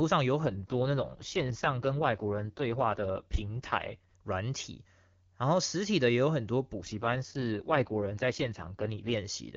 络上有很多那种线上跟外国人对话的平台软体，然后实体的也有很多补习班是外国人在现场跟你练习